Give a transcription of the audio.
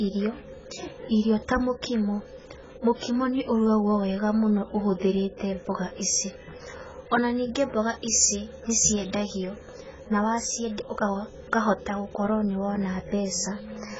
irio, irio ta mũkimo. Mũkimo nĩũrugawo wega ũhũthĩrĩte mboga ici. Ona ningĩ mboga ici nĩciendagio na waciendia ũkahota gũkorwo nĩ wona mbeca,